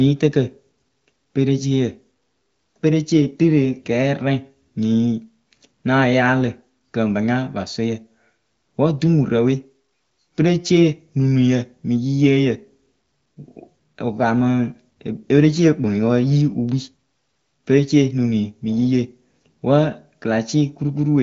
Fɨcamɨyitǝkǝ pereceeyǝ. perecee ri rɨ kɛɛrɛŋ nyii nah yaalɨ kɨŋ ba nya vasʊyǝ wǝ dumurǝ we perecee nunuŋyǝ mɨ yiyeeyǝ wǝ kaamɨ pereceeyǝ kpɨŋwǝ yi wɨ kpii. perecee nunuŋyǝ mɨ yiyeeyǝ wǝ kɨla cɩ kurukuruwe